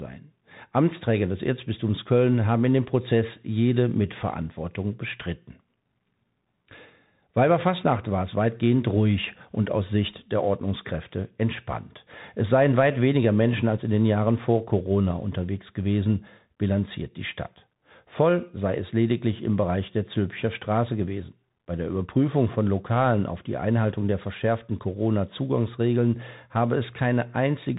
sein. Amtsträger des Erzbistums Köln haben in dem Prozess jede Mitverantwortung bestritten. Weiberfastnacht war es weitgehend ruhig und aus Sicht der Ordnungskräfte entspannt. Es seien weit weniger Menschen als in den Jahren vor Corona unterwegs gewesen, bilanziert die Stadt. Voll sei es lediglich im Bereich der Zülpicher Straße gewesen. Bei der Überprüfung von Lokalen auf die Einhaltung der verschärften Corona-Zugangsregeln habe es keine einzige